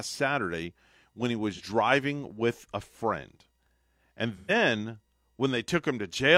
Saturday when he was driving with a friend. And then when they took him to jail,